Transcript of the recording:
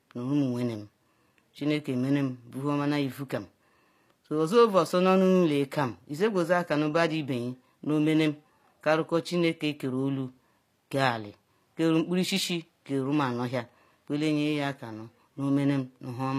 nu omu wene chineke menem vuwhormani ivukam so owe ovu osunuoke nuleka m izigwo za kanu maduibenyi nu omene karuko chineke keruelu ke ali keru ukporo isisi keru umaanuohia kwele nye iya kanu nuomene nuhuoma